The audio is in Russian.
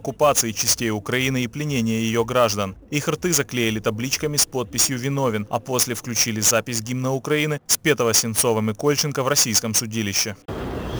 оккупации частей Украины и пленения ее граждан. Их рты заклеили табличками с подписью «Виновен», а после включили запись гимна Украины, с Петова, Сенцовым и Кольченко в российском судилище.